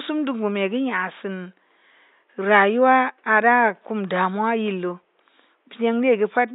gasum dubm bu mega nyasin rayuwa a ra kum dumuya fillo, seng dee geu pad